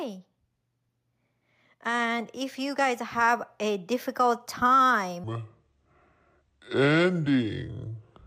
And if you guys have a difficult time ending